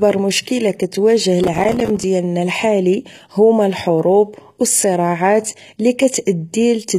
مشكلة كتواجه العالم ديالنا الحالي هما الحروب و الصراعات اللي كتأدي